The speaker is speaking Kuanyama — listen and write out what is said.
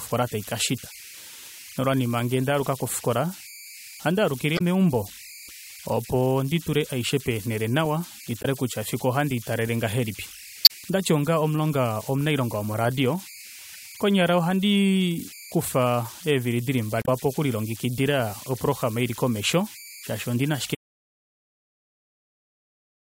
ofikola taikashita nolwanima ngee ndaluka kofikola ohandaalukile meumbo opo nditule aishe peenele nawa nditale kutya efiku ohandi litaalele ngahelipi ondati onga omunailonga womo radio konyala ohandi ufa eevili dili mbali lwaapo okulilongekidila oprograma ili komesho shaashi ondina ashike kala